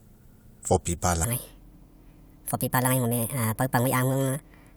fopipalagai, fopipalagai gome pau paguai agu aga,